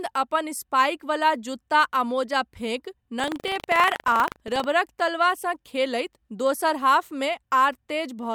अपन स्पाइक वला जूता आ मोजा फेंकि नंगटे पैर आ रबरक तलवासँ खेलैत दोसर हाफमे आर तेज भऽ